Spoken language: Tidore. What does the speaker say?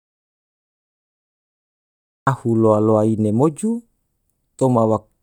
ahu loa-loa ine moju, toma